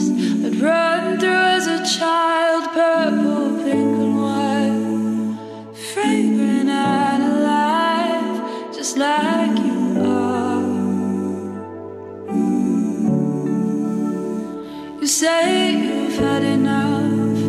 I'd run through as a child, purple, pink, and white, fragrant and alive, just like you are. You say you've had enough,